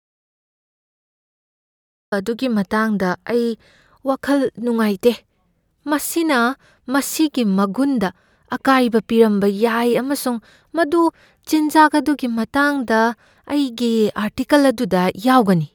ꯑꯗꯨꯒꯤ ꯃꯇꯥꯡꯗ ꯑꯩ ꯋꯥꯈꯜ ꯅꯨꯉꯉꯥꯏꯇꯦ꯫ ꯃꯁꯤꯅ ꯃꯁꯤꯒꯤ ꯃꯒꯨꯟꯗ ꯑꯀꯥꯏꯕ ꯄꯤꯔꯝꯕ ꯌꯥꯏ ꯑꯃꯁꯨꯡ ꯃꯗꯨ ꯆꯤꯟꯖꯥꯛ ꯑꯗꯨꯒꯤ ꯃꯇꯥꯡꯗ ꯑꯩꯒꯤ ꯑꯥꯔꯇꯤꯀꯜ ꯑꯗꯨꯗ ꯌꯥꯎꯒꯅꯤ꯫